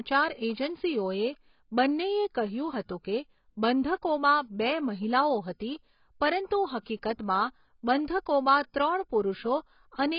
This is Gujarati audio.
સમાચાર એજન્સીઓ બંનેએ કહ્યું હતું કે બંધકોમાં બે મહિલાઓ હતી, પરંતુ હકીકતમાં બંધકોમાં ત્રણ પુરુષો અને